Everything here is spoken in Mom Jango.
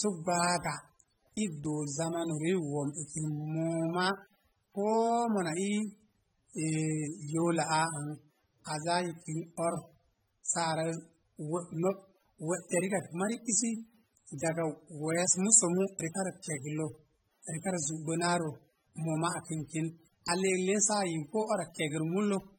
Sə gwaaga i doo zamau rə i wom eki mo̱o̱ma koo mona ii yoola áá n a záá yik yin or sərə we'teya riak mari i pisi daga we̱e̱ musomu rekarə kegilə, rekarə zu'gbənaarə moma a kink kin moma a le'ek len sə a yeu ara kegər mulok.